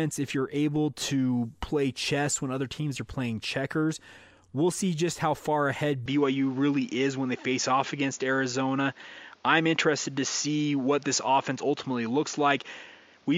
if you're able to play chess when other teams are playing checkers. We'll see just how far ahead BYU really is when they face off against Arizona. I'm interested to see what this offense ultimately looks like. We've